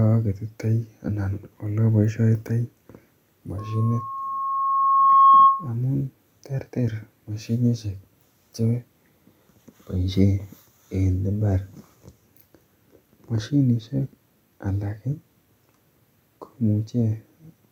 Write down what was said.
aketitai ana ole apishaitai mosinit amun terter mosinisiek che kepaishen en mbar. Mosinisiek alak komuchen